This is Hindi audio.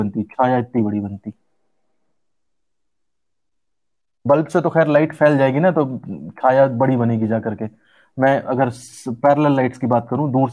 बनती छाया इतनी बड़ी बनती बल्ब से तो खैर लाइट फैल जाएगी ना तो छाया बड़ी बनेगी जा करके मैं अगर पैरेलल लाइट्स की बात करूं दूर